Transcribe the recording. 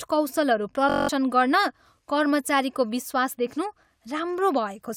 कौशलहरू प्रदर्शन गर्न कर्मचारीको विश्वास देख्नु राम्रो भएको